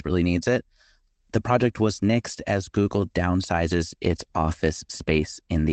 desperately needs it. The project was nixed as Google downsizes its office space in